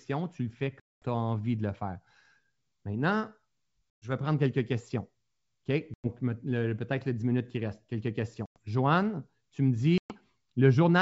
Tu le fais quand tu as envie de le faire. Maintenant, vais prendre quelques questions. OK? Donc, peut-être les 10 minutes qui restent, quelques questions. Joanne, tu me dis le journal